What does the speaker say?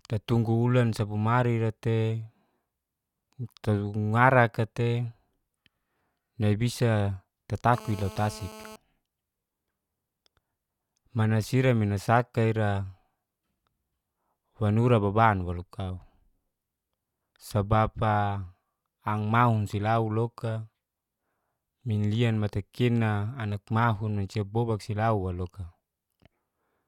tatunggu ulansa gumari'ra tei tatunggu ngaraka tei, nai bisa tataki lau tasik. Mana sira minasaka ira wanura baban walo kau, sabab'a angmaunsi lau loka minlian matakena anak mahun mancia bobabk silau walo.